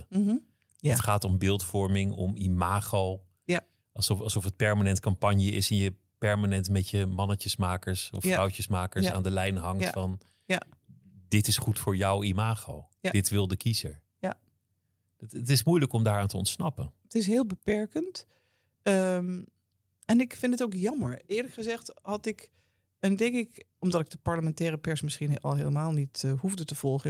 Mhm. ja. Het gaat om beeldvorming, om imago. Ja. Alsof, alsof het permanent campagne is en je permanent met je mannetjesmakers of vrouwtjesmakers aan de lijn hangt van dit is goed voor jouw imago. Dit wil de kiezer. Ja. Het, is moeilijk om daaraan te ontsnappen. Het is heel beperkend. Ehm, en ik vind het ook jammer. Eerlijk gezegd had ik en denk ik, omdat ik de parlementaire pers misschien al helemaal niet eh, hoefde te volgen in